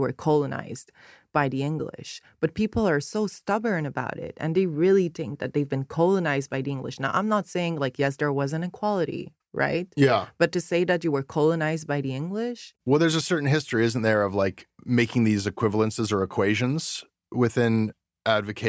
were colonized by the English. But people are so stubborn about it and they really think that they've been colonized by the English. Now, I'm not saying like, yes, there was an equality. Right? Yeah. But to say that you were colonized by the English? Well, there's a certain history, isn't there, of like making these equivalences or equations within advocating